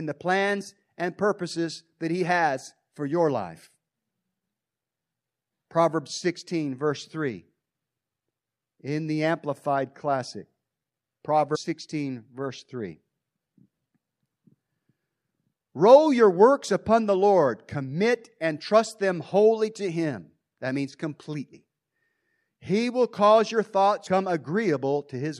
the plans and purposes that He has for your life. Proverbs 16, verse 3, in the Amplified Classic. Proverbs 16, verse 3. Roll your works upon the Lord, commit and trust them wholly to Him. That means completely. He will cause your thoughts become agreeable to His